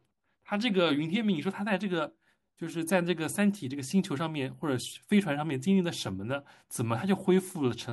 他这个云天明，你说他在这个就是在这个三体这个星球上面或者是飞船上面经历了什么呢？怎么他就恢复了成